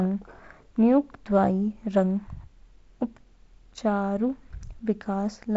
पंग न्यूग दवाई रंग उपचारऊ विकास